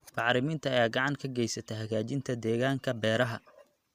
Bacriminta ayaa gacan ka geysta hagaajinta deegaanka beeraha.